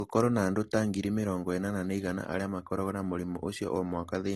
Gũkoragwo na andũ ta 80,100 arĩa makoragwo na mũrimũ ũcio o mwaka thĩinĩ